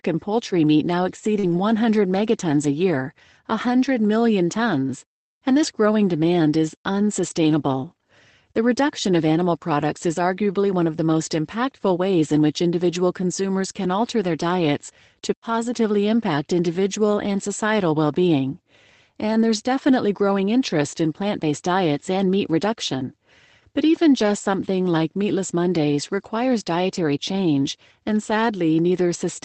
and poultry meat now exceeding 100 megatons a year, 100 million tons, and this growing demand is unsustainable. The reduction of animal products is arguably one of the most impactful ways in which individual consumers can alter their diets to positively impact individual and societal well being and there's definitely growing interest in plant based diets and meat reduction. But even just something like Meatless Mondays requires dietary change, and sadly, neither